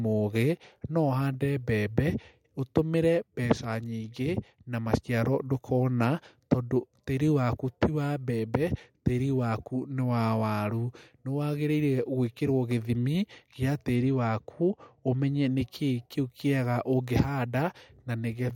mũgĩ, noũhande mbembe, ũtũmĩre mbeca nyingĩ na maciaro ndũkona, tondũ tĩri waku ti wa mbembe, tĩri waku nĩ wa waru. Nĩwagĩrĩirwo gwĩkĩrwo gĩthimi gĩa tĩri waku, ũmenye nĩkĩĩ kĩu kĩega ũngĩhanda, nanĩgetha